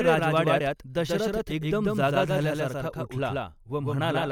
राजवाड्यात दशरथ एकदम जागा झाल्यासारखा उठला व म्हणाला.